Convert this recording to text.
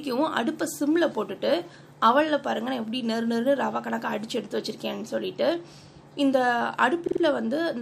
கொதிக்கவும் அடுப்பை சிம்மில் போட்டுட்டு அவளில் பாருங்கள் நான் எப்படி நெரு நெரு ரவை கணக்காக அடித்து எடுத்து வச்சுருக்கேன்னு சொல்லிட்டு இந்த அடுப்பில் வந்து இந்த